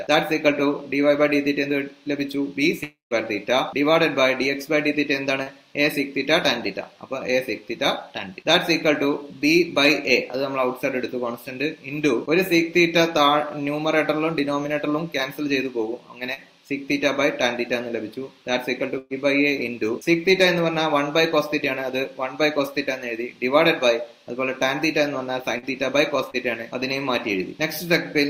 that's equal to D Y by D theta എന്ത് ലഭിച്ചു B square theta divided by D X by D theta എന്താണ് a sec theta tan theta അപ്പൊ a sec theta tan theta that's equal to b by a അത് നമ്മൾ outside എടുത്തു constant into ഒരു sec തീറ്റ താ ന്യൂമറേറ്ററിലും ഡിനോമിനേറ്ററിലും cancel ചെയ്തു പോകും അങ്ങനെ സിക് തീറ്റ ബൈ ടെൻ തീറ്റ എന്ന് ലഭിച്ചു that's equal to b by a into sec theta എന്ന് പറഞ്ഞാൽ വൺ ബൈ കോസ് തീറ്റ ആണ് അത് വൺ ബൈ കോസ് തീറ്റ എന്ന് എഴുതി ഡിവൈഡഡ് ബൈ അതുപോലെ ടാൻ തീറ്റ എന്ന് പറഞ്ഞാൽ sine theta by cos theta ആണ് അതിനെയും മാറ്റി എഴുതി നെക്സ്റ്റ് സ്റ്റെപ്പിൽ